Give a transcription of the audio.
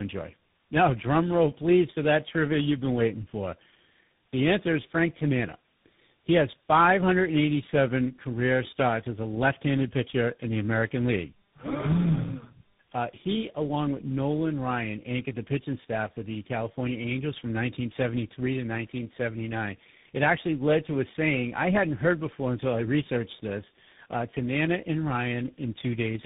enjoy. Now, drum roll please for that trivia you've been waiting for. The answer is Frank Tanana. He has 587 career starts as a left handed pitcher in the American League. Uh, he, along with Nolan Ryan, anchored the pitching staff of the California Angels from 1973 to 1979. It actually led to a saying I hadn't heard before until I researched this uh, Tanana and Ryan in two days